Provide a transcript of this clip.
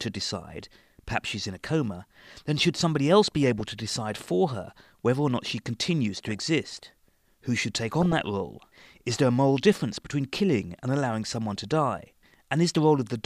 to decide, perhaps she's in a coma, then should somebody else be able to decide for her whether or not she continues to exist? Who should take on that role? Is there a moral difference between killing and allowing someone to die? And is the role of the